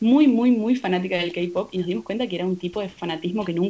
muy, muy, muy fanática del K-pop y nos dimos cuenta que era un tipo de fanatismo que nunca